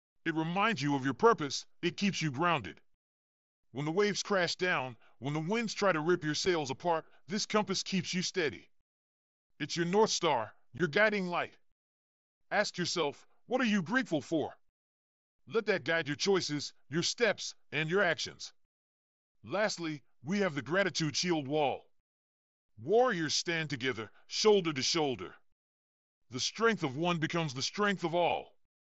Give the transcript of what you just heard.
It reminds you of your purpose, it keeps you grounded. When the waves crash down, when the winds try to rip your sails apart, this compass keeps you steady. It's your North Star, your guiding light. Ask yourself, what are you grateful for? Let that guide your choices, your steps, and your actions. Lastly, we have the Gratitude Shield Wall. Warriors stand together, shoulder to shoulder. The strength of one becomes the strength of all.